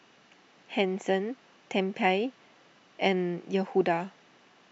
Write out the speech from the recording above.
Hanson Tempie and Yehuda